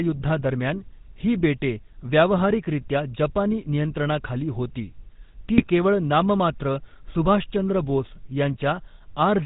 महायुद्धादरम्यान, ही बेटे व्यावहारिकरित्या जपानी नियंत्रणाखाली होती, ती केवळ नाममात्र सुभाषचंद्र बोस यांच्या आरझी